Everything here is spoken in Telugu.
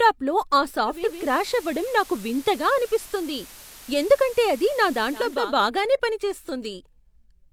ల్యాప్టాప్లో ఆ సాఫ్ట్వేర్ క్రాష్ అవ్వడం నాకు వింతగా అనిపిస్తుంది, ఎందుకంటే అది నా దాంట్లో బాగానే పనిచేస్తుంది.